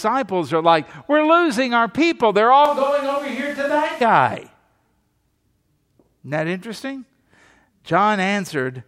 disciples are like, We're losing our people. They're all going over here to that guy. Isn't that interesting? John answered,